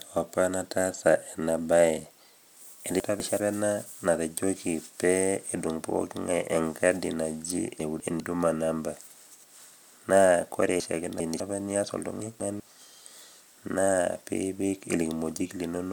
apa nataasa ena baye erishata apa ena natejoki pee edung poking'ae enkadi naji ene huduma namba naa kore enishiakino apa nias oltung'ani naa piipik irkimojik linonok